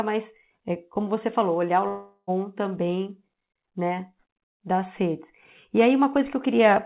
mas é, como você falou, olhar o bom também né, das redes. E aí uma coisa que eu queria